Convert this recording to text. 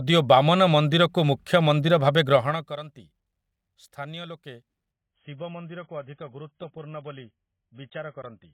ଯଦିଓ ବାମନ ମନ୍ଦିରକୁ ମୁଖ୍ୟ ମନ୍ଦିର ଭାବେ ଗ୍ରହଣ କରନ୍ତି, ସ୍ଥାନୀୟ ଲୋକେ ଶିବ ମନ୍ଦିରକୁ ଅଧିକ ଗୁରୁତ୍ୱପୂର୍ଣ୍ଣ ବୋଲି ବିଚାର କରନ୍ତି ।